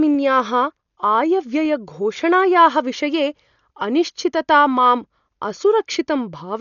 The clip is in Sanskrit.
आगामिन्याः आयव्ययघोषणायाः विषये अनिश्चितता माम् असुरक्षितं भावयति।